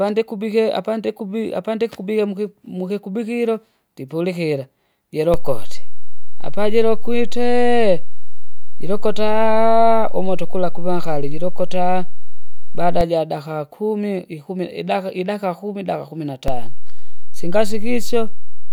apandikige apandikubi apandikubie muki- mukikubikile, ndipulihile, jilokote, apajilokwitee! jilokotaa! umoto kula kuvakali jilokotaa, baada jadaka kumi ikumi- idaka- idaika kumi daika kumi na tano. singasikisyo,